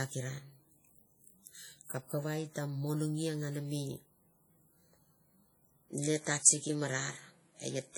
hakiran kap kavu e ta mungia ngan mi n'ne tatsik i marar, e ia te